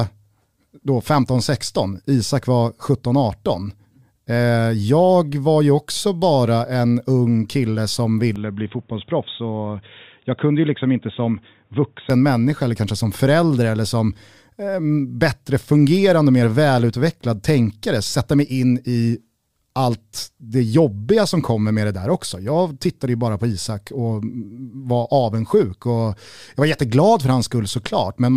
då 15-16, Isak var 17-18. Eh, jag var ju också bara en ung kille som ville bli fotbollsproffs och jag kunde ju liksom inte som vuxen människa eller kanske som förälder eller som ehm, bättre fungerande och mer välutvecklad tänkare sätta mig in i allt det jobbiga som kommer med det där också. Jag tittade ju bara på Isak och var avundsjuk och jag var jätteglad för hans skull såklart men